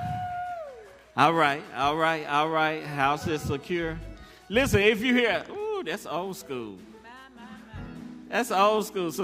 All right, all right, all right. House is secure. Listen, if you hear, ooh, that's old school. That's old school, so